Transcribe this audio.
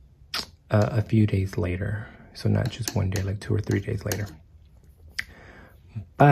a, a few days later. So not just one day, like two or three days later.